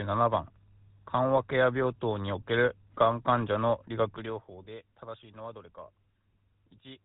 番、緩和ケア病棟におけるがん患者の理学療法で正しいのはどれか。1、